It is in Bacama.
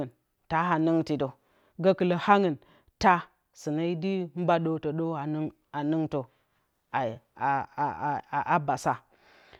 ta haninghdɨ də gokulo angin taa, suno ndub ɗortə ɗor haningntə qiaaa basa